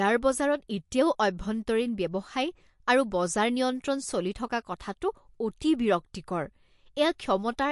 বজাৰত এতিয়াও অভ্যন্তৰীণ ব্যৱসায় আৰু বজাৰ নিয়ন্ত্ৰণ চলি থকা কথাটো অতি বিৰক্তিকৰ। এয়া ক্ষমতাৰ